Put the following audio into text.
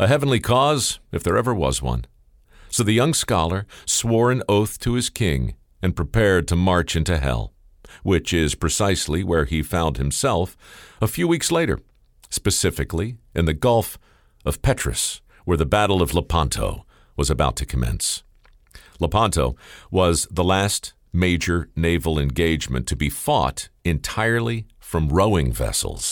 a heavenly cause if there ever was one. So the young scholar swore an oath to his king and prepared to march into hell, which is precisely where he found himself a few weeks later, specifically in the Gulf of Patras, where the Battle of Lepanto was about to commence. Lepanto was the last major naval engagement to be fought entirely from rowing vessels,